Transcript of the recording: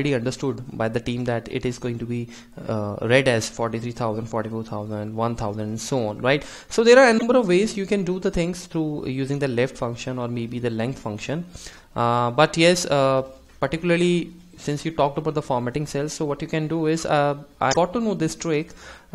already understood by the team that it is going to be uh, read as 43,000 44,000 1,000 and so on right so there are a number of ways you can do the things through using the left function or maybe the length function uh, but yes uh, particularly since you talked about the formatting cells so what you can do is uh, I got to know this trick